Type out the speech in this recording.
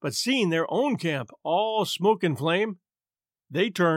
But seeing their own camp all smoke and flame, they turned